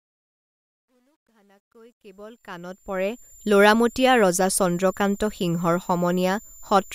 ঘুনুক ঘানাককৈ কেৱল কাণত পৰে লৰামতীয়া ৰজা চন্দ্ৰকান্ত সিংহৰ সমনীয়া